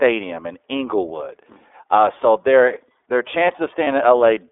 stadium in Inglewood. Hmm. Uh, so their their chances of staying in LA